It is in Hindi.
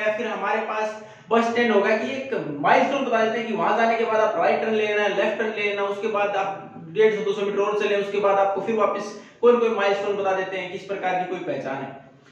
या फिर हमारे पास बस स्टैंड होगा कि एक माइलस्टोन बता देते हैं कि वहां जाने के बाद आप राइट टर्न लेना है लेफ्ट टर्न लेना उसके बाद आप डेढ़ सौ दो सौ मीटर और चले उसके बाद आपको फिर वापस कोई कोई माइलस्टोन बता देते हैं किस प्रकार की कोई पहचान है